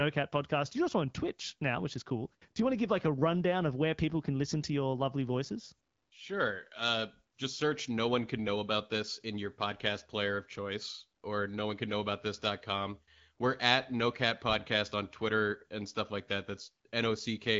Nockat Podcast. You're also on Twitch now, which is cool. Do you want to give like a rundown of where people can listen to your lovely voices? Sure. Uh, just search No One Can Know About This in your podcast player of choice or no one can know about this.com. We're at Nockat Podcast on Twitter and stuff like that. That's N O C K